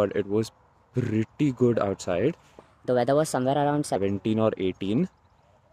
but it was pretty good outside. The weather was somewhere around 17 or 18